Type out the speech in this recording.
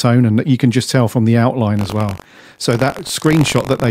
tone, and you can just tell from the outline as well. So that screenshot that they've